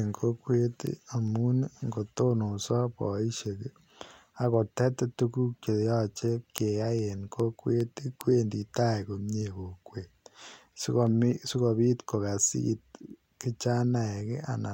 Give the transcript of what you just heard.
en kokwet ii amuun ii ingotonosaa boisheek ii ago tet tuguuk che yachei keyai en kokwet ii kowendii tai komyei kokwet sikobiit kogas it kijanaek ii anan